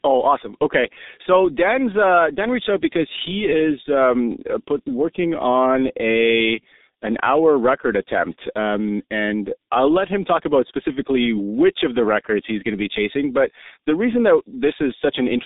Oh, awesome. Okay. So Dan's uh, Dan reached out because he is um, uh, put working on a an hour record attempt. Um, and I'll let him talk about specifically which of the records he's going to be chasing. But the reason that this is such an